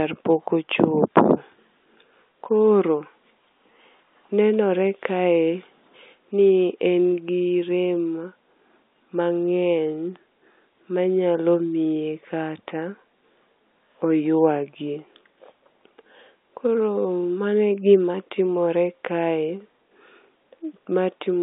pok ochopo. Koro nenore kae ni en gi rem mang'eny manyalo miye kata oyuagi. Koro mano e gima timore kae matimore